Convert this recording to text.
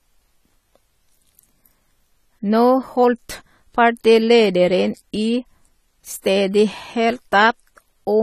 - Nå holdt partilederen i stedet helt tett